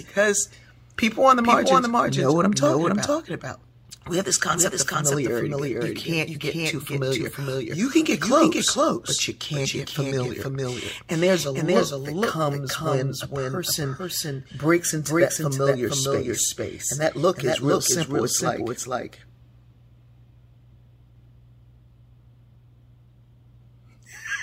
because people on the margins know what I'm talking about. We have this concept of familiarity that you can't get too familiar. You can get close, but you can't get familiar. And there's a look that comes when a person breaks into that familiar space. And that look is real simple. It's like,